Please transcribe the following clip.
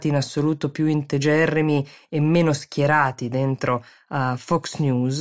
in assoluto più integerrimi e meno schierati dentro a Fox News,